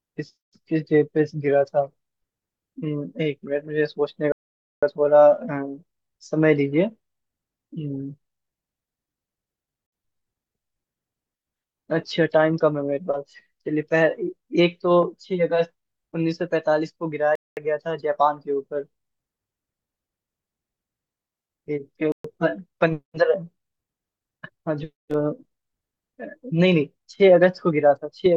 किस किस डे पे गिरा था हम्म, एक मिनट मुझे सोचने का थोड़ा अ, समय दीजिए हम्म। अच्छा टाइम कम है मेरे पास चलिए पह, एक तो 6 अगस्त 1945 को गिराया गया था जापान के ऊपर एक पंद्रह हाँ जो जो- नहीं नहीं 6 अगस्त को गिरा था 6